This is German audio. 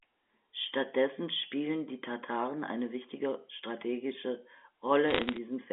Stattdessen spielen die "Tataren" eine wichtige strategische Rolle in diesem